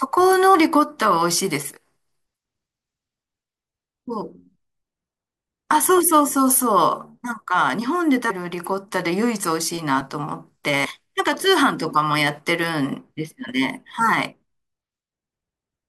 このリコッタは美味しいです。そうあ、そうそうそうそう。なんか、日本で食るリコッタで唯一美味しいなと思って、なんか通販とかもやってるんですよね。はい。